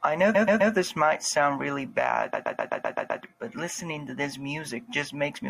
I know this might sound really bad, but listening to this music just makes me